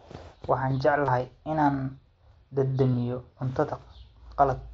Waxaan jecelnahay inaan dhadhaminno cunto qalaad.